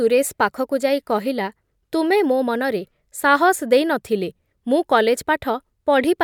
ସୁରେଶ୍ ପାଖକୁ ଯାଇ କହିଲା, ତୁମେ ମୋ ମନରେ ସାହସ୍ ଦେଇ ନ ଥିଲେ, ମୁଁ କଲେଜ୍ ପାଠ ପଢ଼ିପାରି